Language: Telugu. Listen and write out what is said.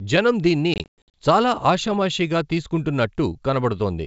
జనం దీన్ని చాలా ఆషామాషీగా తీసుకుంటున్నట్టు కనబడుతోంది.